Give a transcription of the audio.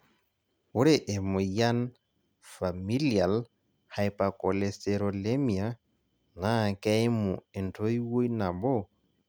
ore emoyian Familial hypercholesterolemia naa keimu entoiwoi nabo